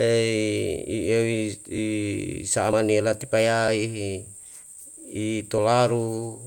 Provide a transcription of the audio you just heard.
Tei i eu i, isa'a mniela tipaya'i ihi, itolaru,